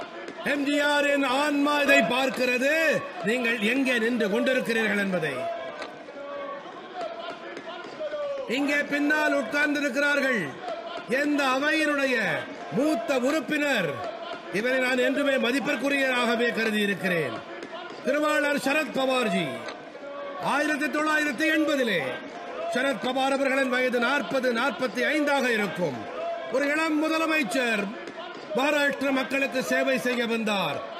எம்ஜிஆரின் ஆன்மா இதை பார்க்கிறது நீங்கள் எங்கே நின்று கொண்டிருக்கிறீர்கள் என்பதை இங்கே பின்னால் உட்கார்ந்திருக்கிறார்கள் எந்த அவையினுடைய மூத்த உறுப்பினர் இவரை நான் என்றுமே மதிப்பிற்குரியராகவே கருதி இருக்கிறேன் திருவாளர் சரத்பவார்ஜி ஆயிரத்தி தொள்ளாயிரத்தி எண்பதிலே சரத்பவார் அவர்களின் வயது நாற்பது நாற்பத்தி ஐந்தாக இருக்கும் ஒரு இளம் முதலமைச்சர் மகாராஷ்டிர மக்களுக்கு சேவை செய்ய வந்தார்